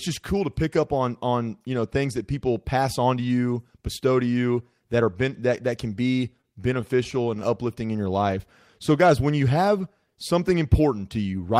just cool to pick up on on you know things that people pass on to you, bestow to you that are ben- that that can be beneficial and uplifting in your life. So guys, when you have something important to you, write